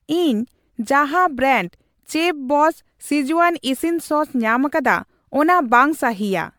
ᱤᱧ ᱡᱟᱦᱟᱸ ᱵᱨᱟᱱᱰ ᱪᱮᱯᱷᱵᱚᱥᱥ ᱥᱠᱤᱡᱣᱟᱱ ᱤᱥᱤᱱ ᱥᱚᱥ ᱧᱟᱢᱟᱠᱟᱫᱟ ᱚᱱᱟ ᱵᱟᱝ ᱥᱟᱹᱦᱤᱭᱟ ᱾